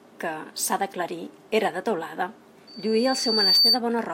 que, s'ha d'aclarir, era de Teulada, lluïa el seu menester de bona